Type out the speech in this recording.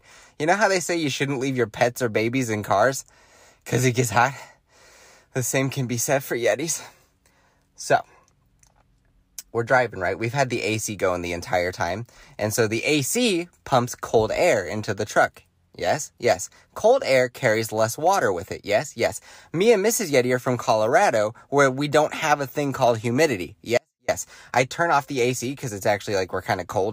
You know how they say you shouldn't leave your pets or babies in cars because it gets hot? The same can be said for Yetis. So, we're driving, right? We've had the AC going the entire time. And so the AC pumps cold air into the truck. Yes, yes. Cold air carries less water with it. Yes, yes. Me and Mrs. Yeti are from Colorado where we don't have a thing called humidity. Yes, yes. I turn off the AC because it's actually like we're kind of cold